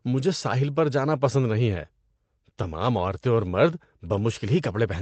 مجھے ساحل پر جانا پسند نہیں ہے۔ تمام عورتیں اور مرد بمشکل ہی کپڑے